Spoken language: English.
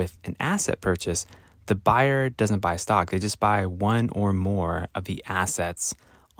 with an asset purchase, the buyer doesn't buy stock, they just buy one or more of the assets